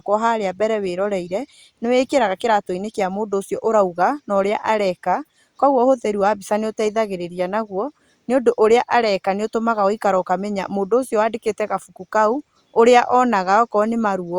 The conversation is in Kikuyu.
harĩa mbere wĩrore-ire, nĩ wĩĩkĩraga kĩratũ-inĩ kĩa mũndũ ũcio ũrauga, na ũrĩa areka, kuoguo ũhũthĩri wa mbica nĩũteithagĩrĩria naguo, nĩũndũ ũrĩa areka nĩũtũmaga ũgaikara ũkamenya mũndũ ũcio wandĩkĩte gabuku kau, ũrĩa onaga okorwo nĩ maruo,